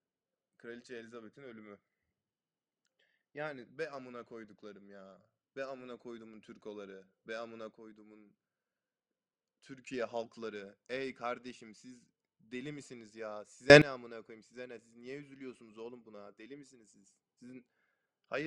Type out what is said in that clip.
Kraliçe Elizabeth'in ölümü. Yani be amına koyduklarım ya. Be amına koydumun Türkoları. Be amına koydumun Türkiye halkları. Ey kardeşim siz deli misiniz ya? Size ne amına koyayım? Size ne? Siz niye üzülüyorsunuz oğlum buna? Deli misiniz siz? Sizin hayır